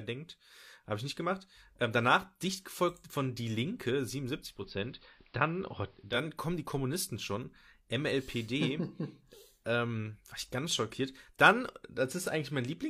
erdenkt. Habe ich nicht gemacht. Ähm, danach dicht gefolgt von Die Linke, 77 Prozent. Dann, oh, dann kommen die Kommunisten schon. MLPD. ähm, war ich ganz schockiert. Dann, das ist eigentlich mein